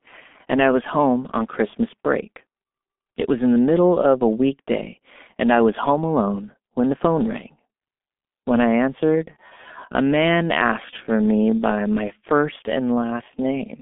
and I was home on Christmas break. It was in the middle of a weekday, and I was home alone when the phone rang. When I answered, a man asked for me by my first and last name.